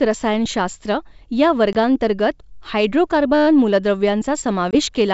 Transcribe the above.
रसायनशास्त्र ह्या वर्गांतर्गत हायड्रोकार्बन मूलद्रव्यांचा समावेश केला